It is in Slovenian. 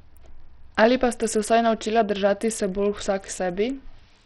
Ali pa sta se vsaj naučila držati se bolj vsaksebi.